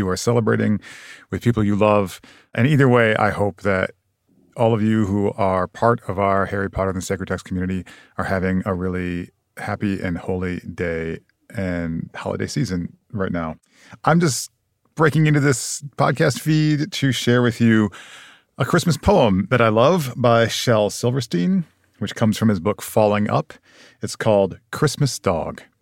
you are celebrating with people you love. And either way, I hope that all of you who are part of our Harry Potter and the Sacred Text community are having a really happy and holy day and holiday season right now. I'm just breaking into this podcast feed to share with you a Christmas poem that I love by Shel Silverstein which comes from his book Falling Up. It's called Christmas Dog.